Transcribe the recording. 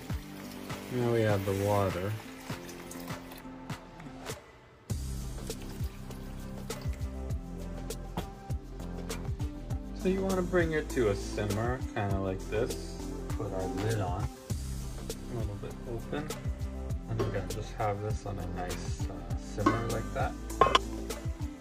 Now we add the water. So you wanna bring it to a simmer, kinda like this. Put our lid on, a little bit open. And again, just have this on a nice uh, simmer like that.